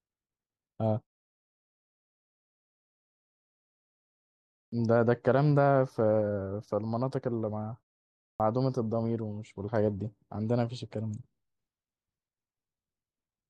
اه ده ده الكلام ده في في المناطق اللي مع معدومة الضمير ومش والحاجات دي عندنا مفيش الكلام ده